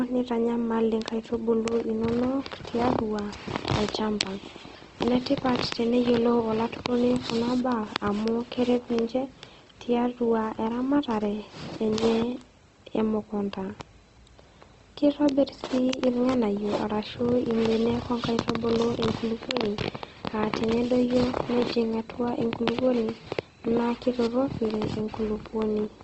neitanyamal inkaitubulu inono tiatua olchamba. Enetipat neyiolou olaturoni kuna baa amu keret ninche tiatua eramatare enye emukunda. Keitobir sii ilng'anayio ashu imbenek o nkaitubulu enkulukuoni tenedoyio nejing atua enkulukuoni naa keitoropil enkulukuoni.